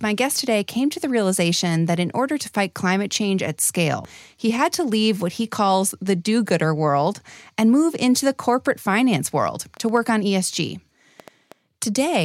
my guest today came to the realization that in order to fight climate change at scale, he had to leave what he calls the do gooder world and move into the corporate finance world to work on ESG. Today,